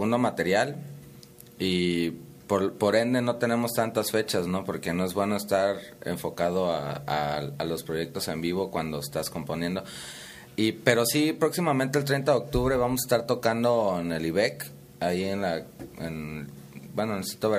material y por, ende no tenemos tantas fechas, ¿no? Porque no es bueno estar enfocado a, los proyectos en vivo cuando estás componiendo. Y, pero sí, próximamente el 30 de octubre vamos a estar tocando en el IBEC, ahí en, la, en bueno, necesito el Instituto